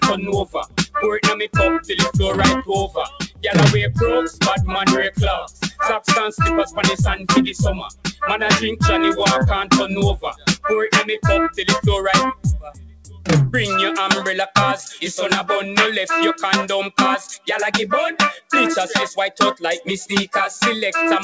turn over. Pour it in me cup till it flow right over. Y'all wear Crocs, bad man wear Clarks. Socks and slippers for the sun for the summer. Man I drink Johnny Walker and turn over. Pour it in me cup till it flow right over. Bring your umbrella cause It's on a bun, no left your condom cause Y'all like a bun Bleachers face white out like me sneakers Select a